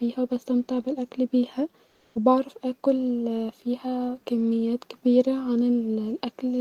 فيها وبستمتع بالاكل بيها وبعرف اكل فيا-كميات كبيره عن الاكل